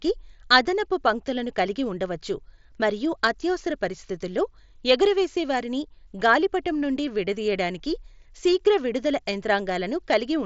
అదనపు పంక్తులను కలిగి ఉండవచ్చు మరియు అత్యవసర పరిస్థితుల్లో ఎగురవేసేవారిని గాలిపటం నుండి విడదీయడానికి శీఘ్ర విడుదల యంత్రాంగాలను కలిగి